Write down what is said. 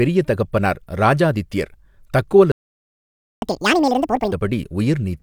பெரிய தகப்பனார் இராஜாதித்தியர் தக்கோலத்தில் யானைமேலிருந்து போர் புரிந்தபடி உயிர்